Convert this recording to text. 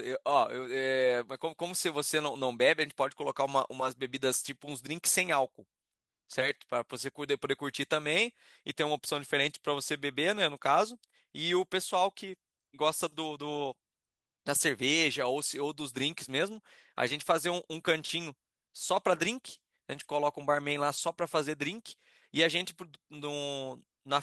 Eu- ó, eu- é, mas como, como se você não, não bebe, a gente pode colocar uma- umas bebidas, tipo uns drinks sem álcool, certo? Para você poder, poder curtir também e ter uma opção diferente para você beber, né, no caso. E o pessoal que gosta do, do da cerveja ou, se- ou dos drinks mesmo, a gente fazer um, um cantinho só para drink. A gente coloca um barman lá só para fazer drink. E a gente, pro- no- na